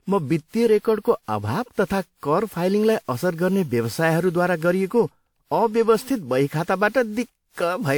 म वित्तीय रेकर्डको अभाव तथा कर फाइलिङलाई असर गर्ने व्यवसायहरूद्वारा गरिएको अव्यवस्थित बहीखाताबाट दिक्क